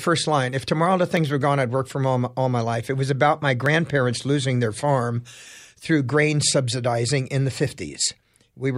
first line. If tomorrow the things were gone, I'd work for home all, all my life. It was about my grandparents losing their farm through grain subsidizing in the 50s. We